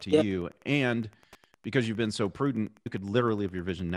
to yep. you. And because you've been so prudent, you could literally have your vision